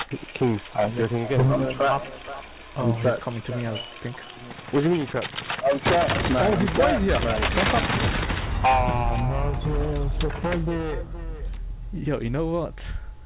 Kings, I'm you're getting again. I'm trapped. Oh, I'm trapped. coming to me, I think. What do you mean you're trapped? I'm trapped, man. Oh, he's here. Ah, oh, no, James, you're Yo, you know what?